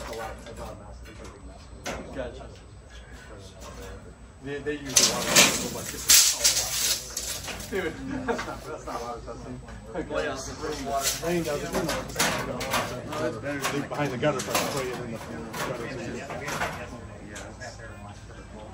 gotcha. They, they use water test like this is Dude, that's not, that's not water testing. Okay. Yeah, spring water. Rain doesn't. Yeah. No, better leave behind the gutter first before